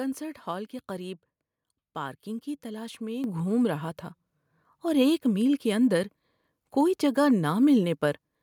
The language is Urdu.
کنسرٹ ہال کے قریب پارکنگ کی تلاش میں گھوم رہا تھا اور ایک میل کے اندر کوئی جگہ نہ ملنے پر